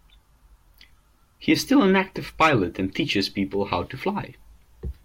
He is still an active pilot and teaches people how to fly.